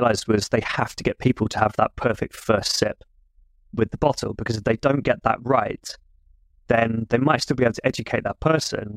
realized was they have to get people to have that perfect first sip with the bottle because if they don't get that right, then they might still be able to educate that person,